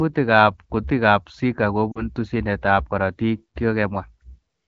Koimutikab kutikab Zika kobun tesyinetab korotik kokikemwa.